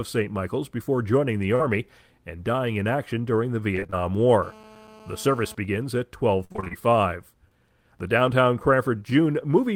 of St. Michael's before joining the Army and dying in action during the Vietnam War. The service begins at 1245. The Downtown Cranford June movie